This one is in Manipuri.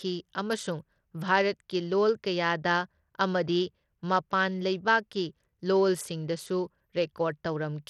ꯑꯃꯁꯨꯡ ꯚꯥꯔꯠꯀꯤ ꯂꯣꯜ ꯀꯌꯥꯗ ꯑꯃꯗꯤ ꯃꯄꯥꯟ ꯂꯩꯕꯥꯛꯀꯤ ꯂꯣꯜꯁꯤꯡꯗꯁꯨ ꯔꯦꯀꯣꯔꯗ ꯇꯧꯔꯝꯈꯤ꯫